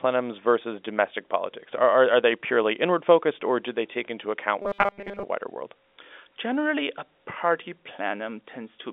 plenums versus domestic politics? Are, are, are they purely inward focused, or do they take into account what's happening in the wider world? Generally, a party plenum tends to